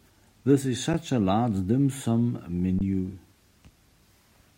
This is such a large dim sum menu.